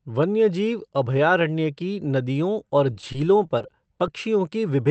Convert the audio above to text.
वन्यजीव अभयारण्य की नदियों और झीलों पर पक्षियों की विभिन्न